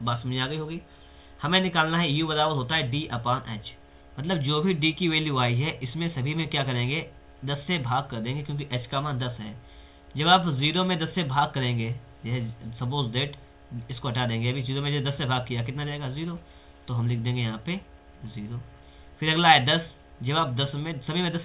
बस मुझे आ गई होगी हमें निकालना है यू बराबर होता है डी अपान एच मतलब जो भी डी की वैल्यू आई है इसमें सभी में क्या करेंगे दस से भाग कर देंगे क्योंकि एच का मान दस है जब आप जीरो में दस से भाग करेंगे जैसे सपोज डेट इसको हटा देंगे अभी जीरो में जैसे दस से भाग किया कितना जाएगा जीरो तो हम लिख देंगे यहाँ पे जीरो फिर अगला है दस जब आप दस में सभी में दस